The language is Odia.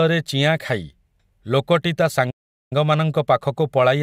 ଚିଆଁ ଖାଇ, ଲୋକଟି ତା ସାଙ୍ଗମାନଙ୍କ ପାଖକୁ ପଳାଇ